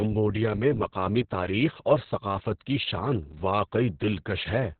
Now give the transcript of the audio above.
Cambodia میں مقامی تاریخ اور ثقافت کی شان واقعی دلکش ہے۔